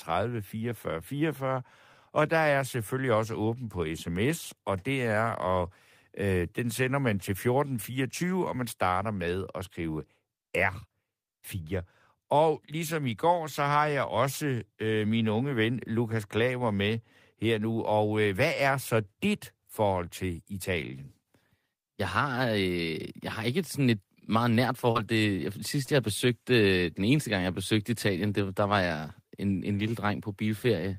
30 44 44. Og der er selvfølgelig også åben på sms, og det er, og øh, den sender man til 1424, og man starter med at skrive R4. Og ligesom i går, så har jeg også øh, min unge ven Lukas Klaver med her nu. Og øh, hvad er så dit forhold til Italien? Jeg har, øh, jeg har ikke sådan et meget nært forhold. Det, jeg, sidst jeg besøgte, øh, den eneste gang jeg besøgte Italien, det, der var jeg en, en lille dreng på bilferie.